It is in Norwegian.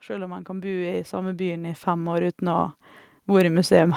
Sjøl om en kan bo i samme byen i fem år uten å vore i museum